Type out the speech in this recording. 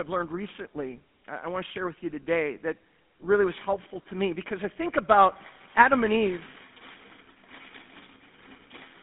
I've learned recently, I, I want to share with you today that really was helpful to me because I think about Adam and Eve